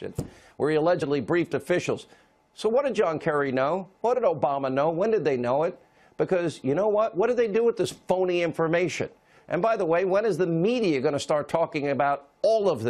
where he allegedly briefed officials. So, what did John Kerry know? What did Obama know? When did they know it? Because you know what? What do they do with this phony information? And by the way, when is the media going to start talking about all of